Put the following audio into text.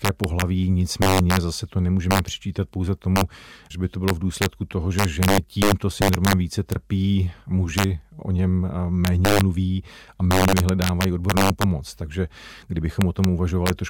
pohlaví, nicméně zase to nemůžeme přičítat pouze tomu, že by to bylo v důsledku toho, že ženy tímto syndromem více trpí, muži o něm eh, méně mluví a méně vyhledávají odbornou pomoc. Takže kdybychom o tom uvažovali trošku